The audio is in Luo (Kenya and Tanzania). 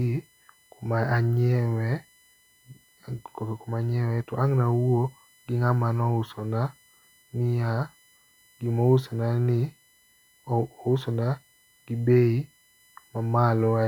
kuma anyiewe, kuma anyiewe to ang' nawuo gi ng'ama nousona niya gimousonani ousona gi bei ma malo